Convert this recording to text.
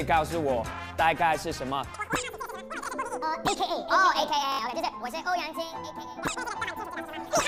告诉我大概是什么。a K A。哦，A K A，OK，就是我叫欧阳青。是